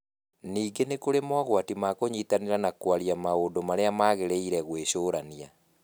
Ningĩ nĩ kũrĩ mogwati ma kũnyitanĩra na kwaria maũndũ marĩa magĩrĩire gwĩcũrania.